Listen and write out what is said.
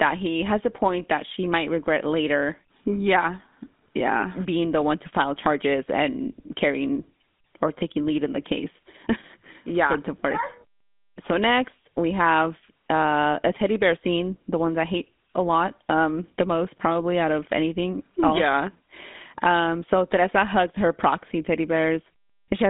that he has a point that she might regret later. Yeah. Yeah. Being the one to file charges and carrying or taking lead in the case. yeah. the divorce. So next we have uh, a teddy bear scene, the ones I hate a lot, um, the most probably out of anything else. Yeah. Um, so Teresa hugs her proxy teddy bears. And she